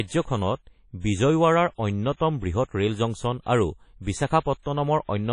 ৰাজ্যখনত বিজয়ৱাড়াৰ অন্যতম বৃহৎ ৰেল জংচন আৰু বিশাখাপত্তনমৰ